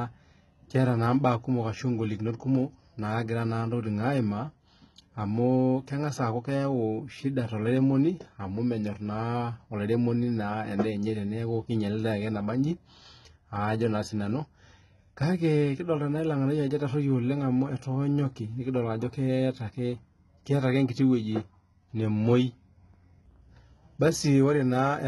intokiting kumok ashu mbaa kumok naagira aayau toolairemok amu menyor naa sii ninyali endaa enye ainkonji. kidoolta sii aajo inyale ele nganayioi pii naa idol sii ajo keeta ake enkiti nemoi . Ore naa